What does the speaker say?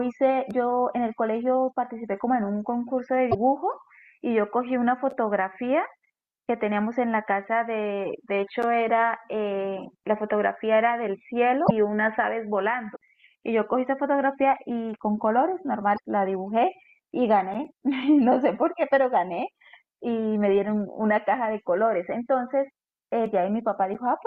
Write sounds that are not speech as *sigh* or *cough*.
hice, yo en el colegio participé como en un concurso de dibujo y yo cogí una fotografía que teníamos en la casa de, de hecho era, eh, la fotografía era del cielo y unas aves volando. Y yo cogí esa fotografía y con colores normales la dibujé y gané. *laughs* No sé por qué, pero gané y me dieron una caja de colores. Entonces, eh, de ahí mi papá dijo, ah,